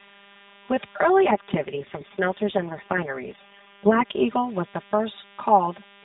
With early activity from smelters and refineries, Black Eagle was first called